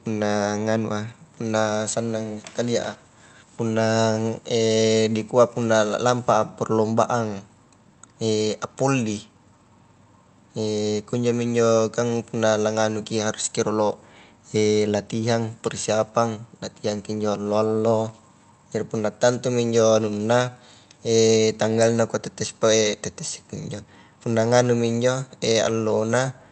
punna nganu a, punna sannang kalia a, punna dikua punna la lampa a perlombaang, a volli, kunjomi injo kan punna langanuki haruski rolo latihang, persiapang, latihangki injo allo-allo, jari punna tantumi injo anunna tanggalna kua tette si tette sikunjo punna nganumi injo allona